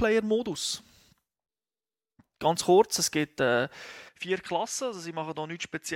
Multiplayer-Modus. Ganz kurz, es gibt äh, vier Klassen, also sie machen da nichts